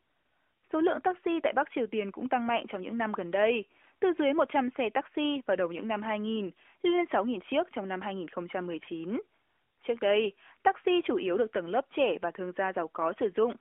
Số lượng taxi tại Bắc Triều Tiên cũng tăng mạnh trong những năm gần đây, từ dưới 100 xe taxi vào đầu những năm 2000 lên 6.000 chiếc trong năm 2019. Trước đây, taxi chủ yếu được tầng lớp trẻ và thương gia giàu có sử dụng